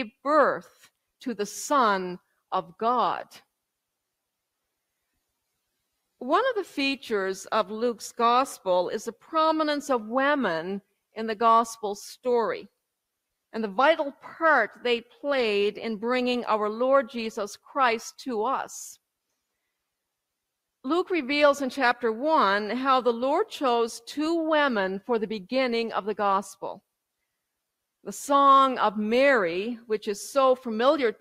birth to the Son of God. One of the features of Luke's gospel is the prominence of women in the gospel story and the vital part they played in bringing our Lord Jesus Christ to us. Luke reveals in chapter 1 how the Lord chose two women for the beginning of the gospel. The song of Mary, which is so familiar